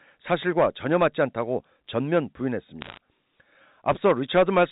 사실과 전혀 맞지 않다고 전면 부인했습니다. 앞서 리차드 말스